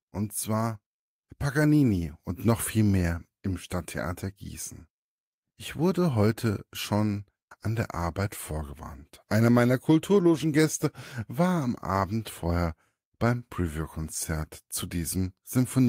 und zwar Paganini und noch viel mehr im Stadttheater Gießen. Ich wurde heute schon an der Arbeit vorgewarnt. Einer meiner kulturlogen Gäste war am Abend vorher beim Preview-Konzert zu diesem